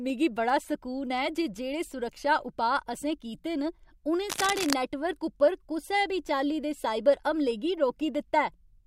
मिगी बड़ा सकून ऐ जे जेह्ड़े सुरक्षा उपाऽ असें कीते न उ'नें साढ़े नैट्टवर्क उप्पर कुसै बी चाल्ली दे साइबर हमले गी रोकी दित्ता ऐ।